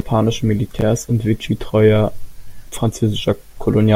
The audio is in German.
japanischen Militärs und vichy-treuer französischer